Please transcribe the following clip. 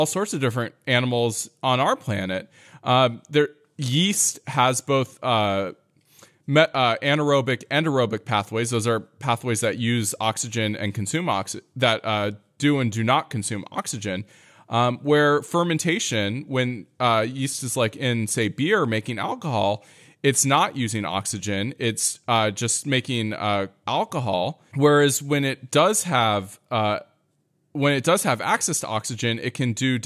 sorts of different animals on our planet. Um, there, yeast has both. Uh, me- uh, anaerobic and aerobic pathways; those are pathways that use oxygen and consume oxygen, that uh, do and do not consume oxygen um, where fermentation, when uh, yeast is like in, say, beer making alcohol, it's not using oxygen, it's uh, just making uh, alcohol. Whereas when it does have uh, when it does have access to oxygen, it can do